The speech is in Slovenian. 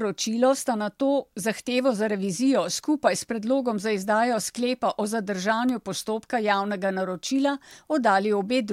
naročilo sta nato zahtevo za revizijo, skupaj s predlogom za izdajo sklepa o zadržanju postopka javnega naročila, oddali obe